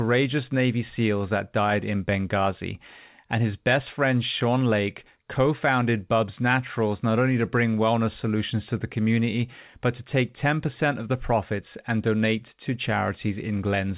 courageous Navy SEALs that died in Benghazi, and his best friend Sean Lake co founded Bubs Naturals not only to bring wellness solutions to the community, but to take 10% of the profits and donate to charities in Glenn's